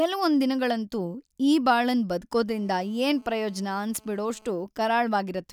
ಕೆಲ್ವೊಂದ್‌ ದಿನಗಳಂತೂ ಈ ಬಾಳನ್ ಬ‌ದ್ಕೋದ್ರಿಂದ ಏನ್ ಪ್ರಯೋಜ್ನ ಅನ್ಸ್‌ಬಿಡೋಷ್ಟು ಕರಾಳ್ವಾಗಿರತ್ವೆ.